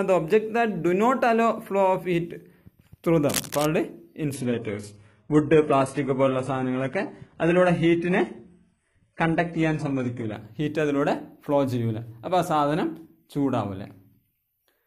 the object that do not allow flow of heat through them called insulators wood plastic പോലുള്ള സാധനങ്ങളൊക്കെ അതിലൂടെ ഹീറ്റിനെ conduct ചെയ്യാൻ സമ്മതിക്കില്ല ഹീറ്റ് അതിലൂടെ ഫ്ലോ ചെയ്യൂല അപ്പോൾ ആ സാധനം ചൂടാവില്ല